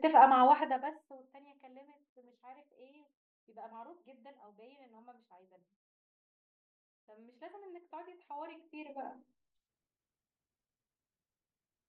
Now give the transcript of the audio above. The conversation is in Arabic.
متفقه مع واحده بس والتانيه كلمت مش عارف ايه يبقى معروف جدا او باين ان هما مش عايزينها طب مش لازم انك تقعدي تحوري كتير بقى